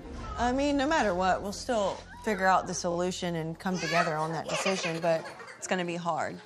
I mean, no matter what, we'll still figure out the solution and come together on that decision, but it's gonna be hard.